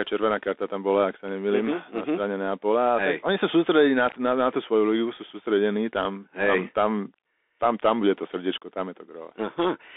červená karta tam bola, ak sa nemýlim, mm-hmm. na mhm. strane Neapola. Hej. Tak, oni sa sústredili na, na, na tú svoju ligu, sú sústredení tam, tam, tam tam, tam bude to srdiečko, tam je to gro.